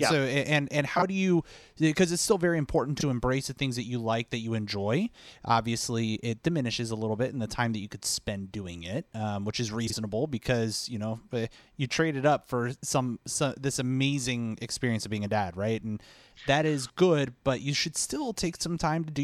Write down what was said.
Yeah. So and and how do you because it's still very important to embrace the things that you like that you enjoy. Obviously, it diminishes a little bit in the time that you could spend doing it, um, which is reasonable because you know eh, you traded up for some, some this amazing experience of being a dad, right? And that is good, but you should still take some time to do